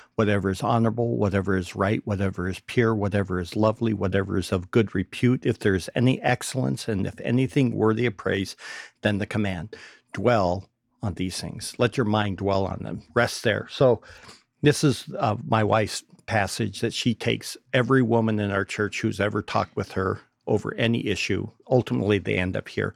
whatever is honorable, whatever is right, whatever is pure, whatever is lovely, whatever is of good repute, if there is any excellence and if anything worthy of praise, then the command dwell on these things. Let your mind dwell on them. Rest there. So, this is uh, my wife's passage that she takes every woman in our church who's ever talked with her over any issue. Ultimately, they end up here.